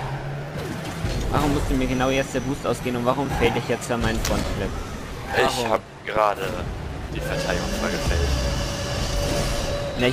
Warum musste mir genau jetzt der Boost ausgehen und warum fehlt ich jetzt an meinen Frontflip? Ich hab gerade die Verteidigung vergefällt. Na, ich